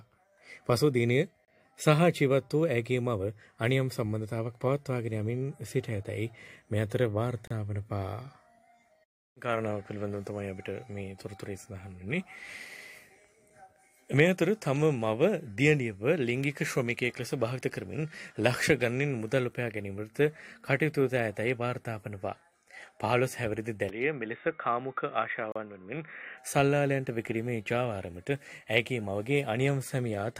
පසු දීනය සහ ජීවත් වූ ඇගේ මව අනියම් සම්බඳතාවක් පවත්වාගෙන යමින් සිට ඇතැයි මෙ අතර වාර්තාාවන පා කාරණාව පිළිබඳව තමයි අපිට මේ තොරතුරේ සඳහන් වෙන්නේ මේ අතර තම මව දියනියව ලිංගික ශ්‍රමිකයෙක් ලෙස භාවිත කරමින් ලක්ෂ ගන්නින් මුදල් උපයා ගැනීමට කටයුතුද ඇතැයි වාර්තාපනවා. පහලොස් හැවරිදි දැලිය මෙලෙස කාමුක ආශාවන් වන්මින් සල්ලාලයන්ට විකිරීමේ ජාවාරමට ඇගේ මවගේ අනියම් සැමියා